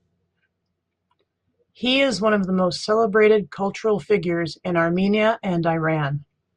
He is one of the most celebrated cultural figures in Armenia and Iran.